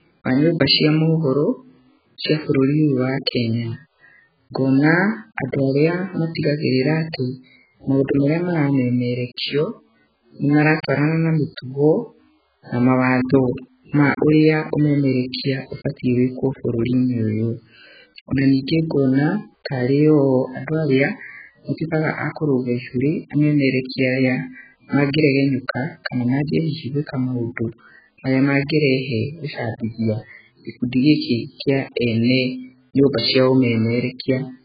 wa nyũmba cia mohoro, cia bũrũri ũyũ wa Kenya. Ngona andũ arĩa matigagĩrĩra atĩmaũndũ marĩa maramemerekio, nĩ maratwarana na mĩtugo, na mawatho ma ũrĩa ũmemerekia ũbatiĩ wĩkwo bũrũri-inĩ ũyũ. Ona ningĩ ngona, tarĩo o andũ arĩa, matuĩkaga a kũrũnga icũrĩ amemerekia arĩa mangĩregenyũka, kana manjie hihi gwĩka maũndũ marĩa mangĩrehe gũcambithia gĩkundi gĩkĩ kĩa ene nyũmba cia ũmemerekia